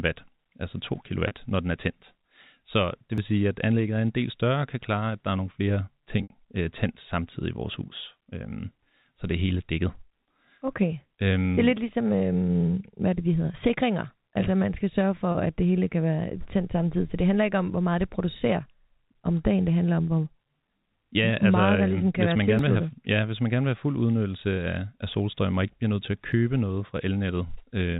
watt, altså 2 kW, når den er tændt. Så det vil sige, at anlægget er en del større og kan klare, at der er nogle flere ting øh, tændt samtidig i vores hus. Øhm, så det er hele dækket. Okay. Øhm, det er lidt ligesom, øhm, hvad er det, de hedder? Sikringer. Altså, man skal sørge for, at det hele kan være tændt samtidig. Så det handler ikke om, hvor meget det producerer om dagen. Det handler om, hvor Ja, altså, meget, der ligesom kan hvis, man gerne vil have, ja, hvis man gerne vil have fuld udnyttelse af, af solstrøm og ikke bliver nødt til at købe noget fra elnettet, øh,